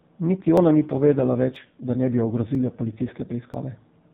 Niti ona ni povedala več, da ne bi ogrozila policijske preiskave.